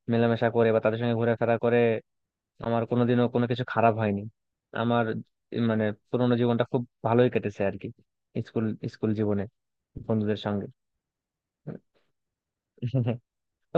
মেলামেশা করে বা তাদের সঙ্গে ঘোরাফেরা করে আমার কোনোদিনও কোনো কিছু খারাপ হয়নি আমার মানে পুরোনো জীবনটা খুব ভালোই কেটেছে আর কি স্কুল স্কুল জীবনে বন্ধুদের সঙ্গে তবে